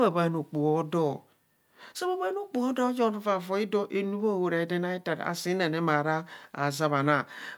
bhaana okpoho odoo saa bhanaa okpoho odoo, doo voivoi doo anuu bhaohora ede naa ntare asi nan ne bha ra hazaa ma naa,